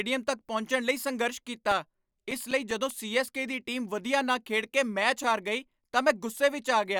Stadium ਤੱਕ ਪਹੁੰਚਣ ਲਈ ਸੰਘਰਸ਼ ਕੀਤਾ, ਇਸ ਲਈ ਜਦੋਂ ਸੀ.ਐੱਸ.ਕੇ. ਦੀ ਟੀਮ ਵਧੀਆ ਨਾ ਖੇਡ ਕੇ ਮੈਚ ਹਾਰ ਗਈ ਤਾਂ ਮੈਂ ਗੁੱਸੇ ਵਿੱਚ ਆ ਗਿਆ।